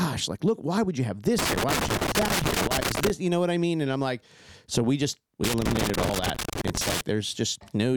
gosh, like look, why would you have this here? Why would you have that here? Why is this? You know what I mean? And I'm like, so we just we eliminated all that it's like there's just no